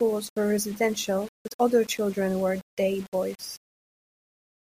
schools were residential but other children were 'day-boys'.